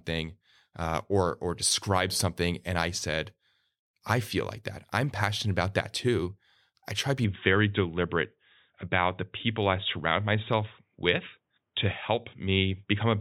something uh, or or describe something, and I said, I feel like that. I'm passionate about that too. I try to be very deliberate about the people I surround myself with to help me become a